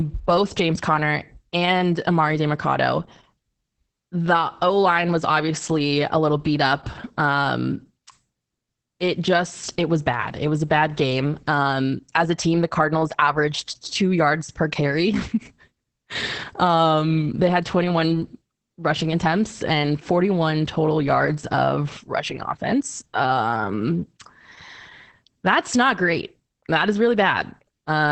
both James Conner and Emari Demercado. Mercado the O line was obviously a little beat up. Um, it just it was bad. It was a bad game. Um, as a team, the Cardinals averaged two yards per carry. um, they had 21 rushing attempts and 41 total yards of rushing offense. Um, that's not great. That is really bad.